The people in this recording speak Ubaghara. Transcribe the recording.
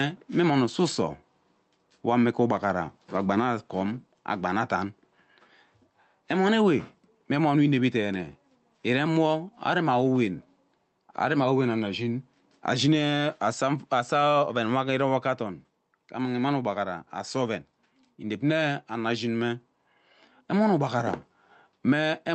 me emon ususo we gha ugbaghara me emon ususo we gha ugbaghara we agbana asa agbawu akom, agbane adam enom ewe me wmon we ineri deene iremwe arem awowen areawowen ano ashin ashin asaa ase oven we ire owoga gee adon gee ammang emon ugbaghara asa oven inep mme amuma shin, emon ugbaghara me